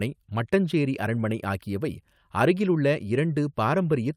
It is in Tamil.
மட்டஞ்சேரி அரண்மனை ஆகியவை அருகிலுள்ள இரண்டு பாரம்பரிய